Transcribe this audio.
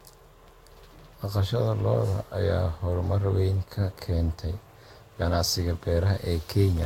Dhaqashada lo'da lo'da ayaa horumar weyn ka keentay ganacsiga beeraha ee Kenya.